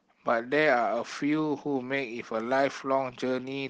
but there are a few who make it for lifelong journey